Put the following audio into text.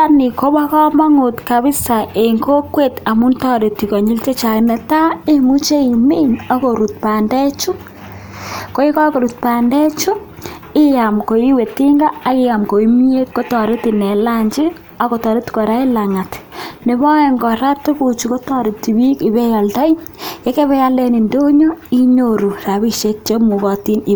kobo kamanut mising eng kokwet amun toreti konyil chechang, ne tai imuchei imin ak korut bandechu, koi kakorut bandechu iyaam koi iwe tinga ak iam koek kimnyet kotoretin eng lanchi ako toretin kora eng langat. Nebo aeng kora, tuguchu kotoreti biik ipealde, ye kealde eng indonyo inyoru rapishek cheimukatin